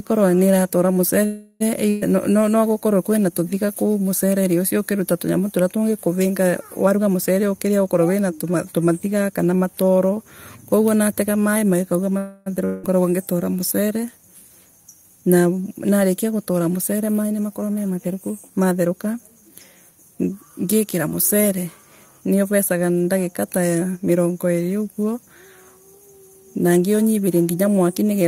ngikorwa niratora mucere either nagukorwe kwina tuthiga mucereri ucio ukiruta tunyamu turia tungikuvinga waruga mucere ukiruga ukiria ukorwe winatumathiga kana matoro. koguo natega maii ngoragwa ngitora mucere. Nanarikia gutora mucere; ma ii nimakorwa mematheruku, matheruka ngikira mucere. Niuvesaga ndagika ta mirongo iiri uguo nangiunyiriria nginya mwaki nigetha